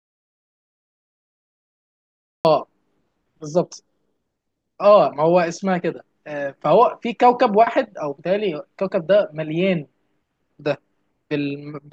اه بالظبط اه ما هو اسمها كده آه، فهو في كوكب واحد او بالتالي الكوكب ده مليان بال-